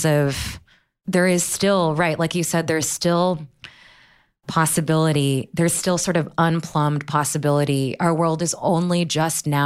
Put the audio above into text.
of there is still, right, like you said, there's still possibility, there's still sort of unplumbed possibility. Our world is only just now